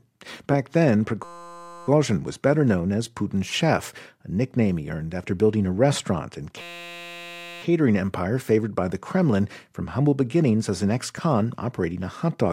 Back then, Prigozhin was better known as Putin's chef, a nickname he earned after building a restaurant and catering empire favored by the Kremlin from humble beginnings as an ex con operating a hot dog